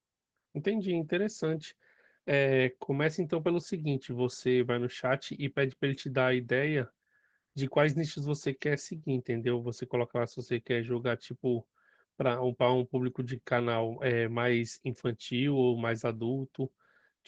Entendi, interessante. É, começa então pelo seguinte: você vai no chat e pede para ele te dar a ideia de quais nichos você quer seguir, entendeu? Você coloca lá se você quer jogar tipo para um, pra um público de canal é, mais infantil ou mais adulto,